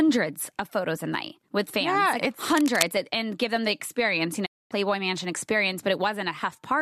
hundreds of photos a night with fans. Yeah, like it's hundreds and, and give them the experience, you Playboy Mansion experience, but it wasn't a Hef